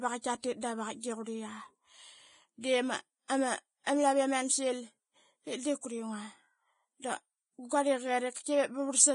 aqait tkiatit dava qait de quriqia de ama, ama laviam yan ip diip qurlingua da gu garliqa qatan ip qaitkep brarlsat